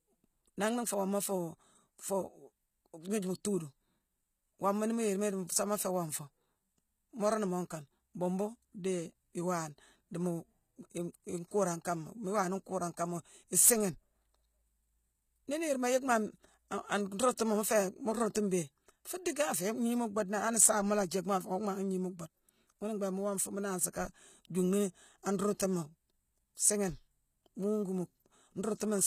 Nangh na nféé womma fuu-fuu-gnoojuma tuudu. Womma nii mu yéye idiimo nsaama féé wongfu, moorani moonkane: bhuumbu, dii iwaane, diimu-i-i-ikuurakama. Mii iwaane nkuurakama isiighine. Niirma yick an-an nruundutuma mu féé mu ruundutu mbéé, fuu dick aféé gnii mu bhuudena. Ani saama loo-a jickmo-afé-awoo mhaaghé gnii mhu bhuudena. Ghuna mbhké mu wongfu mu nanghsi ka juunni an nruundutuma, siighine, mu wuungu mu nruudutuma